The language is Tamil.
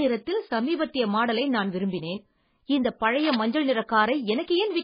நிறத்தில் சமீபத்திய மாடலை நான் விரும்பினேன். இந்தப் பழைய மஞ்சள் நிறக் காரை எனக்கு ஏன்